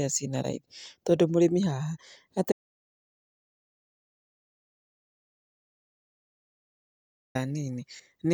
kũrĩa cina raithi. Tondũ mũrĩmi haha nini. Nĩ